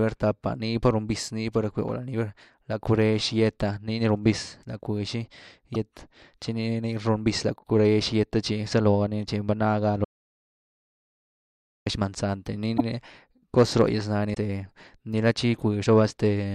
vier- tap ah nii pa run viz, nii pa rack bew la lony gack, la curex gyet’a nii ni run viz la bkwix gygyet, tchi nii ni run viz la curex gyet te chi zaloo ni tchi vanaa ga lony xman-zant’e nii ni cos roh’gyas nani, nickla tchi gycwyx raba este